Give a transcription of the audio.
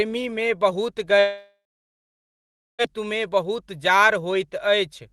गरमीमे बहुत शीतऋतुमे बहुत जाड़ होइत अछि।